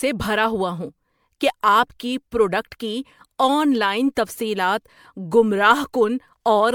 سے بھرا ہوا ہوں کہ آپ کی پروڈکٹ کی آن لائن تفصیلات گمراہ کن اور